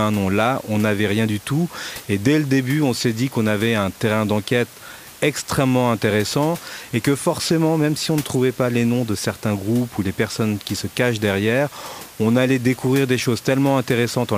un nom. Là, on n'avait rien du tout. Et dès le début, on s'est dit qu'on avait un terrain d'enquête extrêmement intéressant et que forcément, même si on ne trouvait pas les noms de certains groupes ou les personnes qui se cachent derrière, on allait découvrir des choses tellement intéressantes en